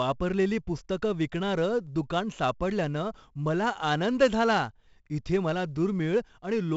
वापरलेली पुस्तकं विकणारं दुकान सापडल्यानं मला आनंद झाला. इथे मला दुर्मिळ आणि